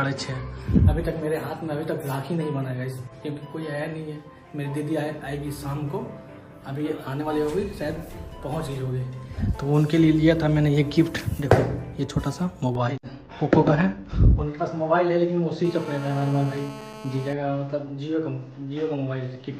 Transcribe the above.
साढ़े छः अभी तक मेरे हाथ में अभी तक राखी नहीं बना गाइस क्योंकि कोई आया नहीं है मेरी दीदी आए आएगी शाम को अभी आने वाली होगी शायद पहुंच गई होगी तो उनके लिए लिया था मैंने ये गिफ्ट देखो ये छोटा सा मोबाइल ओप्पो का है उनके पास मोबाइल है लेकिन वो स्विच ऑफ रहता है बार भाई जी जगह मतलब जियो का जियो का मोबाइल की